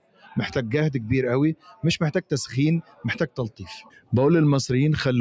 محتاج جهد كبير قوي مش محتاج تسخين محتاج تلطيف بقول للمصريين خلوا